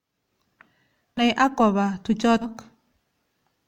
Bwonei ak koba tujotok.